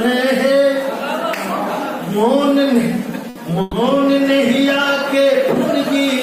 بنے ہیں مون مون نہیں آ کے پھنگی